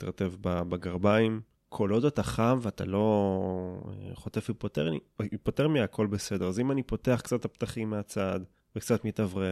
להתרטב בגרביים. כל עוד אתה חם ואתה לא אה, חוטף היפותרמיה, היפותרמיה, הכל בסדר. אז אם אני פותח קצת את הפתחים מהצד וקצת מתאוורר,